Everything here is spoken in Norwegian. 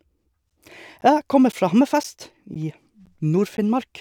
Jeg kommer fra Hammerfest i Nord-Finnmark.